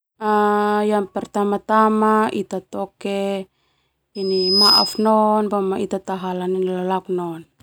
Ita toke maaf boma ita tahala nelalauk.